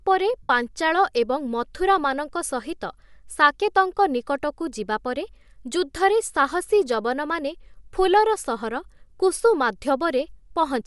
ତା'ପରେ ପାଞ୍ଚାଳ ଏବଂ ମଥୁରାମାନଙ୍କ ସହିତ ସାକେତଙ୍କ ନିକଟକୁ ଯିବା ପରେ, ଯୁଦ୍ଧରେ ସାହସୀ ଯବନମାନେ ଫୁଲର ସହର କୁସୁମାଧ୍ୟବରେ